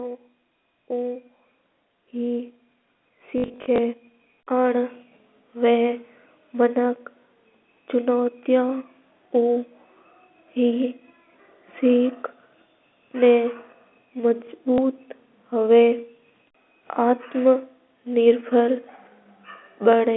उ हे सीख मिला हा। चुनोतिया हु इस मानस मज़बूत बना और अंदर सा बे मज़बूत बना